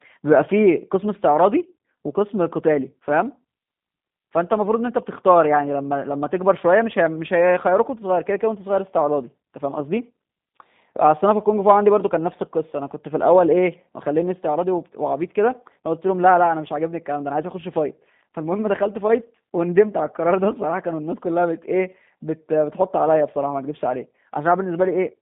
بيبقى في قسم استعراضي وقسم قتالي فاهم فانت المفروض ان انت بتختار يعني لما لما تكبر شويه مش هي... مش هيخيروك وانت صغير كده كده وانت صغير استعراضي انت فاهم قصدي اصل انا في الكونج فو عندي برضو كان نفس القصه انا كنت في الاول ايه مخليني استعراضي وب... وعبيط كده فقلت لهم لا لا انا مش عاجبني الكلام ده انا عايز اخش فايت فالمهم دخلت فايت وندمت على القرار ده الصراحه كانوا الناس كلها بت ايه بت... بتحط عليا بصراحه ما اكدبش عليك عشان أنا بالنسبه لي ايه